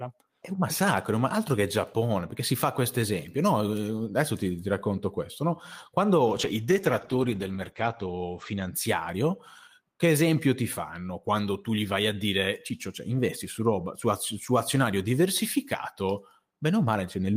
È un massacro, ma altro che Giappone, perché si fa questo esempio. No, eh, adesso ti, ti racconto questo. No? Quando cioè, i detrattori del mercato finanziario, che esempio ti fanno quando tu gli vai a dire, Ciccio, cioè, investi su, roba, su, az- su azionario diversificato, bene o male, cioè, nel